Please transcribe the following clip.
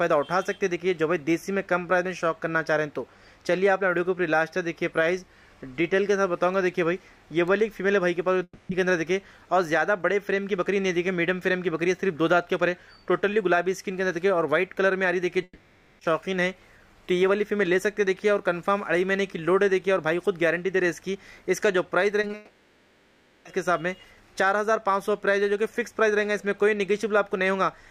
फ़ायदा उठा सकते देखिए जो भाई देसी में कम प्राइस में शॉक करना चाह रहे हैं तो चलिए आप वीडियो के ऊपर लास्ट है देखिए प्राइस डिटेल के साथ बताऊंगा देखिए भाई ये वाली एक फीमेल है भाई के पास के अंदर देखिए और ज़्यादा बड़े फ्रेम की बकरी नहीं देखिए मीडियम फ्रेम की बकरी है सिर्फ दो दांत के ऊपर है टोटली गुलाबी स्किन के अंदर देखिए और व्हाइट कलर में आ रही देखिए शौकीन है तो ये वाली फीमेल ले सकते देखिए और कन्फर्म अढ़ाई महीने की लोड है देखिए और भाई खुद गारंटी दे रहे इसकी इसका जो प्राइस रहेगा के हिसाब में चार हजार पांच सौ प्राइस है जो कि फिक्स प्राइस रहेगा इसमें कोई निगेटिव आपको नहीं होगा